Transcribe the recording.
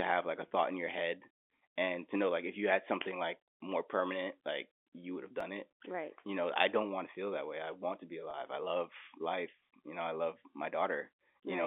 have like a thought in your head and to know like if you had something like more permanent, like you would have done it. Right. You know, I don't want to feel that way. I want to be alive. I love life. You know, I love my daughter. You right. know,